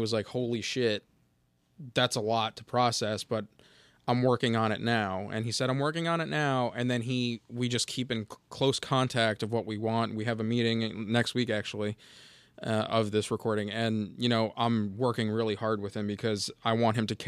was like, "Holy shit. That's a lot to process, but I'm working on it now." And he said, "I'm working on it now." And then he we just keep in close contact of what we want. We have a meeting next week actually uh, of this recording. And, you know, I'm working really hard with him because I want him to